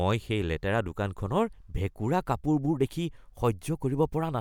মই সেই লেতেৰা দোকানখনৰ ভেঁকুৰা কাপোৰবোৰ দেখি সহ্য কৰিব পৰা